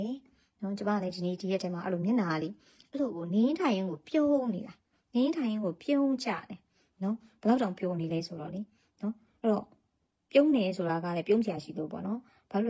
်နော်ကျမလည်းဒီနေ့ဒီရက်ထဲမှာအဲ့လိုမျက်နှာလေးအဲ့လိုကိုနင်းထိုင်ရင်ကိုပြုံးနေတာနင်းထိုင်ရင်ကိုပြုံးကြတယ်နော်ဘယ်လောက်တောင်ပြုံးနေလဲဆိုတော့လေနော်အဲ့တော့ပြုံးနေဆိုတာကလည်းပြုံးချရာရှိလို့ပေါ့နော်ဘာလို့